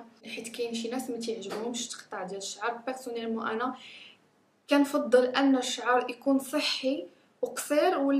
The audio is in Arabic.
حيت كاين شي ناس ما تيعجبهمش التقطاع ديال الشعر بيرسونيلمون انا كنفضل ان الشعر يكون صحي وقصير ولا